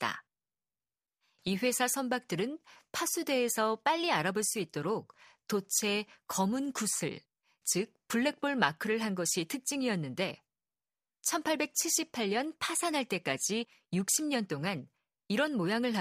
이 회사 선박들은 파수대에서 빨리 알아볼 수 있도록 도체 검은 구슬, 즉 블랙볼 마크를 한 것이 특징이었는데 1878년 파산할 때까지 60년 동안 이런 모양을